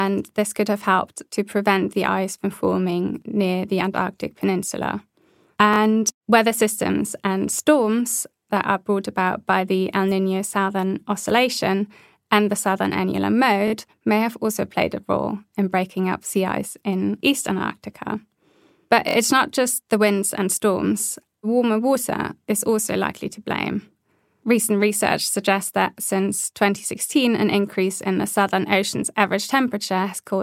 and this could have helped to prevent the ice from forming near the Antarctic Peninsula. And weather systems and storms that are brought about by the El Nino Southern Oscillation and the Southern Annular Mode may have also played a role in breaking up sea ice in East Antarctica. But it's not just the winds and storms. Warmer water is also likely to blame. Recent research suggests that since 2016, an increase in the Southern Ocean's average temperature has caused